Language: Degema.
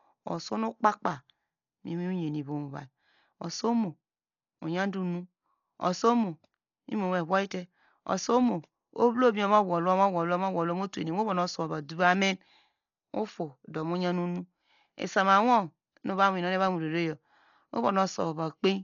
usono kpakpa miwin oyen ovu vai, uso omo uyande unu- o, uso omo imowo evowote uso omo ovlo yor, mowol wo, mowol wo, uvom uso uva dov amin, uto do mu yan unu isama wo nu ova yonone vamu rereyor, ovon uso ova kpeyi